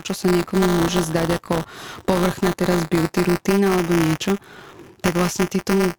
čo sa niekomu môže zdať ako povrchná teraz beauty rutina alebo niečo, tak vlastne ty tomu